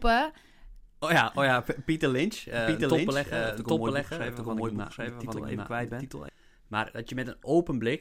lopen. Oh ja, oh ja Pieter Lynch, eh, een topbelegger. Heeft ook een mooi boek geschreven waarvan ik de, de titel even kwijt ben. Maar dat je met een open blik